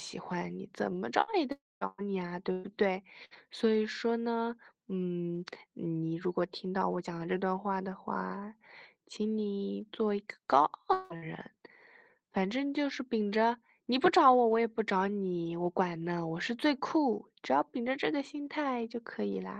喜欢你，怎么着也得找你啊，对不对？所以说呢，嗯，你如果听到我讲的这段话的话，请你做一个高傲人，反正就是秉着。你不找我，我也不找你，我管呢，我是最酷，只要秉着这个心态就可以啦。